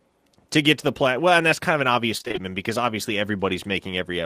to get to the play. Well, and that's kind of an obvious statement because obviously everybody's making every